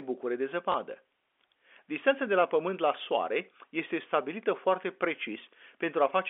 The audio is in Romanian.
bucure de zăpadă. Distanța de la Pământ la Soare este stabilită foarte precis pentru a face